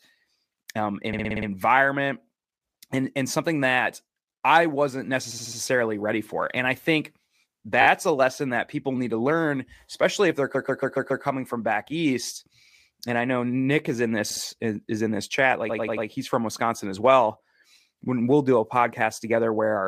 um, environment, and and something that I wasn't necessarily ready for. And I think that's a lesson that people need to learn, especially if they're coming from back east. And I know Nick is in this is in this chat. Like he's from Wisconsin as well. When we'll do a podcast together where